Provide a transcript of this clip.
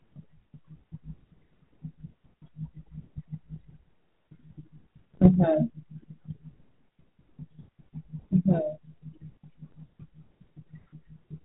Ujú, ujú.